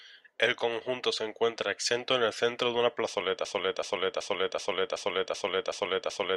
El conjunto se encuentra exento en el centro de una plazoleta.